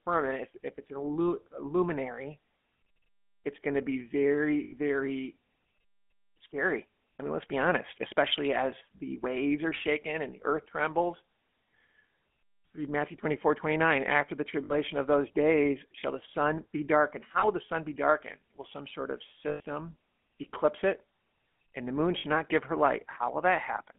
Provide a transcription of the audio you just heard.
firmament, if it's a luminary, it's going to be very, very scary. I mean, let's be honest, especially as the waves are shaken and the earth trembles. Read Matthew 24, 29. After the tribulation of those days, shall the sun be darkened. How will the sun be darkened? Will some sort of system eclipse it? And the moon shall not give her light. How will that happen?